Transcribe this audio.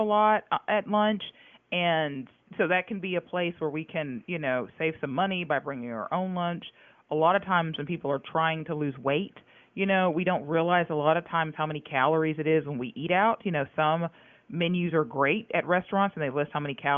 lot uh, at lunch. And so that can be a place where we can, you know, save some money by bringing our own lunch. A lot of times when people are trying to lose weight, you know, we don't realize a lot of times how many calories it is when we eat out. You know, some menus are great at restaurants and they list how many